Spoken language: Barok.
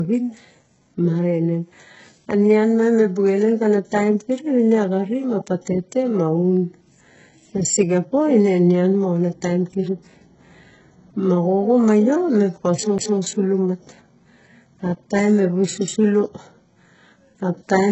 marana enen. Anian mianga mibu enen kara taem kirip me axaine ma patate maun, ma sigapo ine anian moxara taem kirip. Ma oxoxo ma io mi bu koxoso sufo maf. Ap taem me